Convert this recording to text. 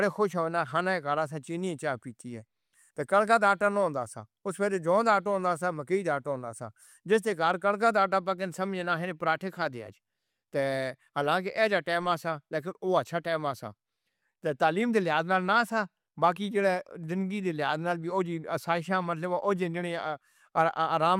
وڈے خوش ہوݨا کھانے دا ہا چینی دا چاہ پیندی ہے۔ تاں کڑکا آٹا نئیں ہوندا ہا۔ اُس وجے جو دا آٹا ہوندا ہا، مکئی دا آٹا ہوندا ہا۔ جیڑھی طرح گاڑھ کر کے آٹا پکن سمجھ نئیں ہیں پراٹھے کھادے ہن۔ حالانکہ ایسا ٹائم ہا پر او چنگا ٹائم ہا۔ تاں تعلیم دے لحاظ نہ ہا باقی زندگی دے لحاظ نہ وی اَج جی سوچو مرزی اَج جے وی ہو آرام